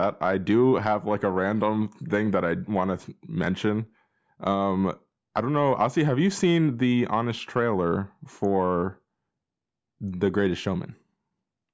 that, I do have like a random thing that I want to mention. Um, I don't know, Ozzy, have you seen the honest trailer for The Greatest Showman?